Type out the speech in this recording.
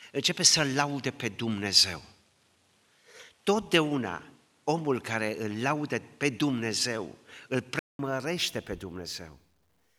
începe să laude pe Dumnezeu totdeauna omul care îl laudă pe Dumnezeu, îl preamărește pe Dumnezeu,